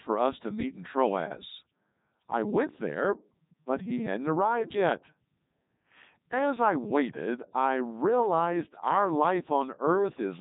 for us to meet in Troas. I went there, but he hadn't arrived yet. As I waited, I realized our life on earth is